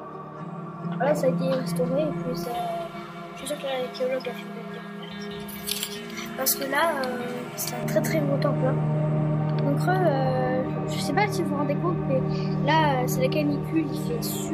Voilà, ça a été restauré et puis ça. Je suis sûr que l'archéologue a fait. Parce que là, euh, c'est un très très beau temple, Donc, hein. euh, je sais pas si vous vous rendez compte, mais là, euh, c'est la canicule, il fait